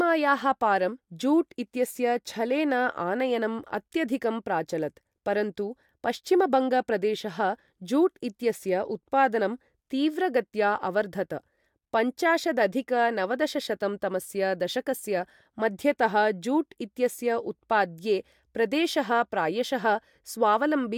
सीमायाः पारं जूट् इत्यस्य छलेन आनयनम् अत्यधिकम् प्राचलत्, परन्तु पश्चिमबङ्ग प्रदेशः जूट् इत्यस्य उत्पादनं तीव्रगत्या अवर्धत, पञ्चाशदधिक नवदशशतं तमस्य दशकस्य मध्यतः जूट् इत्यस्य उत्पाद्ये प्रदेशः प्रायशः स्वावलम्बी